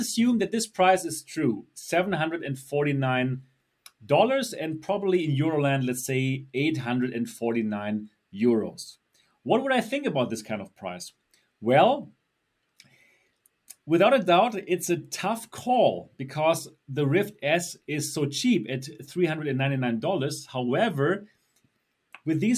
assume that this price is true, $749 and probably in Euroland, let's say 849 euros. What would I think about this kind of price? Well, without a doubt, it's a tough call because the Rift S is so cheap at $399. However, with these